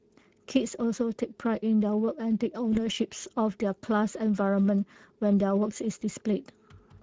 kids also take pride in their work and take ownership of their class environment when their work is displayed